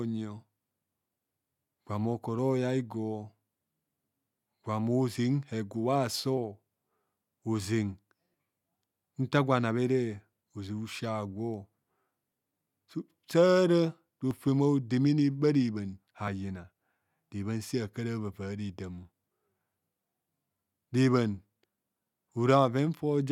onyio gwa mozen hegue asor oze nta gwo anabhere oze usi a'gwo sara rofem a'odemene bhare bhan ayina rebhan se akaravavaredam rebhan ora bhoven foja